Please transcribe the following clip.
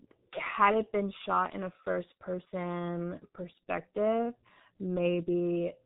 had it been shot in a first person perspective, maybe